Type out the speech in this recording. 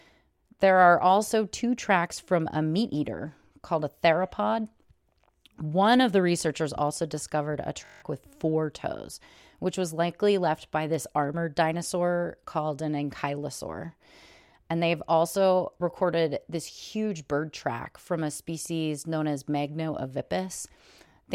There are also two tracks from a meat eater called a theropod. One of the researchers also discovered a track with four toes, which was likely left by this armored dinosaur called an ankylosaur. And they've also recorded this huge bird track from a species known as Magnoavipes.